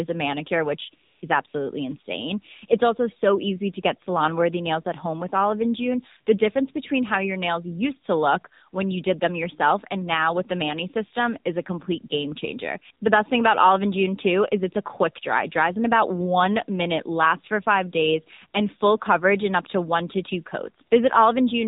which is salon it's also so easy to get salon worthy home with Olive June the difference between have your nose so look when you did them yourself and now what a mani system is a کمپوئی game changer the best about Olive June اوکھ جائے floored it Olive جیون